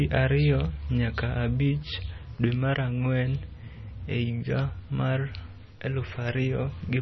ariyo nyaka abich dwe mar ang'wen e higa mar eluf ariyo gi